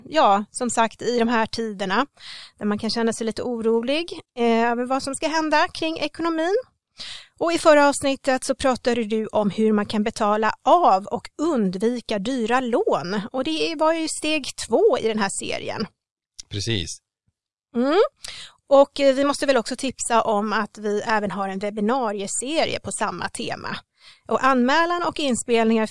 ja, som sagt i de här tiderna där man kan känna sig lite orolig eh, över vad som ska hända kring ekonomin. Och i förra avsnittet så pratade du om hur man kan betala av och undvika dyra lån och det var ju steg två i den här serien. Precis. Mm. Och eh, vi måste väl också tipsa om att vi även har en webbinarieserie på samma tema. Och anmälan och inspelningar